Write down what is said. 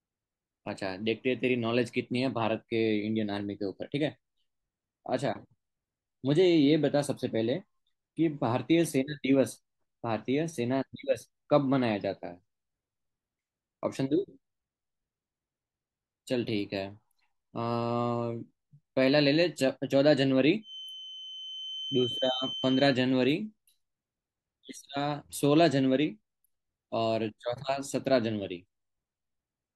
अच्छा देखते हैं तेरी नॉलेज कितनी है भारत के इंडियन आर्मी के ऊपर ठीक है अच्छा मुझे ये बता सबसे पहले कि भारतीय सेना दिवस भारतीय सेना दिवस कब मनाया जाता है ऑप्शन दो चल ठीक है अ, पहला ले ले चौदह जनवरी दूसरा पंद्रह जनवरी तीसरा सोलह जनवरी और चौथा सत्रह जनवरी